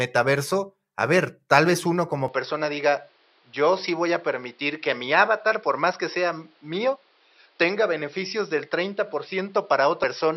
metaverso, a ver, tal vez uno como persona diga, yo sí voy a permitir que mi avatar, por más que sea mío, tenga beneficios del 30% para otra persona